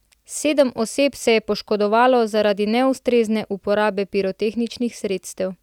Sedem oseb pa se je poškodovalo zaradi neustrezne uporabe pirotehničnih sredstev.